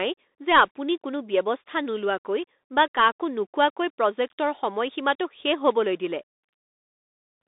নাই যে আপুনি কোনো ব্যৱস্থা নোলোৱাকৈ বা কাকো নোকোৱাকৈ প্ৰজেক্টৰ সময়সীমাটো শেষ হ'বলৈ দিলে।